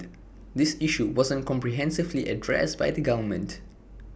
this issue wasn't comprehensively addressed by the government